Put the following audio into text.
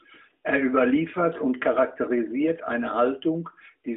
Er überliefert und charakterisiert eine Haltung, die